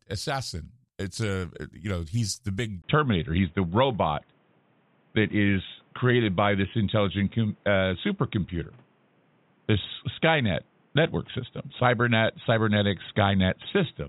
assassin. It's a you know he's the big Terminator. He's the robot that is created by this intelligent uh, supercomputer, this Skynet network system, Cybernet, cybernetic Skynet system.